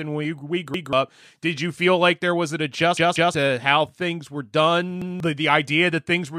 than we, we grew up. Did you feel like there was an adjustment to how things were done? The, the idea that things were